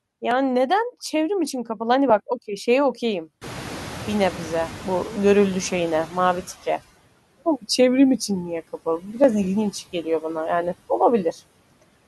Yani neden çevrim için kapalı? Hani bak okey şeye okeyim. Bir nebze bu görüldü şeyine mavi tike. Ama bu çevrim için niye kapalı? Bu Biraz ilginç geliyor bana yani. Olabilir.